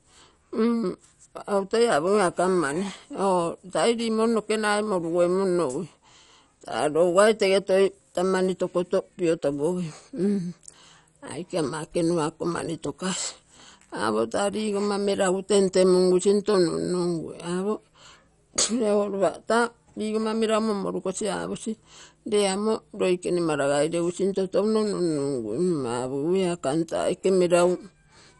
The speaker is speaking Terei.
Mm toi apogim ako am mani oo mm tai limon noge nagai molugoimuno ui. Taa lougai tee toi taa manitogoro pioto pogim mm aike ama ekenua ako mani togasi. Apo raa ligoma tentemuungu sinto unnugui apo ree ogo lopa taa ligom meragu monmorugosi apoc ree omo loigene mara gai regu sinto touno nunugui. Mm apogigu ngam taa aike meragu